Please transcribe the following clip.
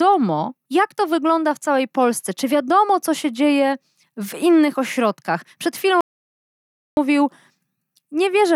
wiadomo, jak to wygląda w całej Polsce? Czy wiadomo, co się dzieje w innych ośrodkach? Przed chwilą mówił, nie wierzę